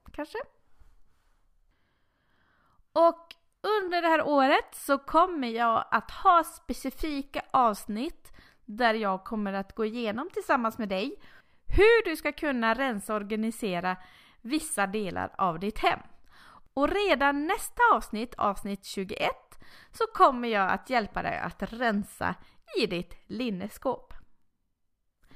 kanske. Och under det här året så kommer jag att ha specifika avsnitt där jag kommer att gå igenom tillsammans med dig hur du ska kunna rensa och organisera vissa delar av ditt hem. Och redan nästa avsnitt, avsnitt 21, så kommer jag att hjälpa dig att rensa i ditt linneskåp.